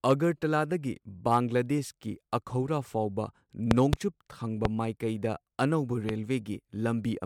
ꯑꯒꯔꯇꯂꯥꯗꯒꯤ ꯕꯪꯒ꯭ꯂꯥꯗꯦꯁꯀꯤ ꯑꯈꯧꯔꯥ ꯐꯥꯎꯕ ꯅꯣꯡꯆꯨꯞ ꯊꯪꯕ ꯃꯥꯏꯀꯩꯗ ꯑꯅꯧꯕ ꯔꯦꯜꯋꯦꯒꯤ ꯂꯝꯕꯤ